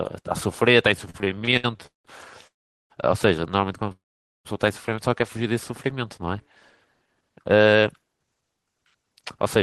a, a sofrer, está em sofrimento, ou seja, normalmente quando a pessoa está em sofrimento só quer fugir desse sofrimento, não é? Eh, ou seja,